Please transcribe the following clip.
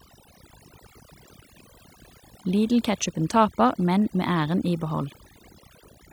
Lidl-ketchupen taper, men med æren i behold.